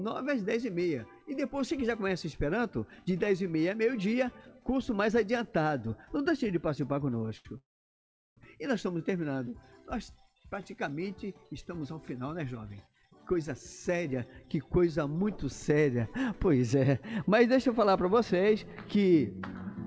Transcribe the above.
9 às 10 e meia. E depois você que já conhece o Esperanto, de 10 e meia a meio-dia, curso mais adiantado. Não deixe de participar conosco. E nós estamos terminando. Nós praticamente estamos ao final, né, jovem? Coisa séria, que coisa muito séria. Pois é. Mas deixa eu falar para vocês que